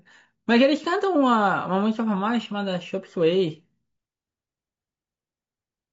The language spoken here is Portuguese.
Mas eles cantam uma, uma música famosa chamada Chop Suey.